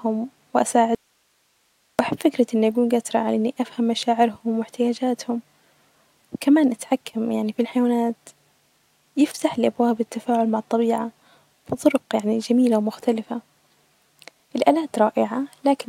،وأساعدهم وأحب فكرة إني أكون جادرة إني أفهم مشاعرهم واحتياجاتهم .وكمان التحكم في الحيوانات بيفتحلي أبواب التفاعل مع الطبيعة بطرق يعني جميلة ومختلفة .الآلات رائعة لكن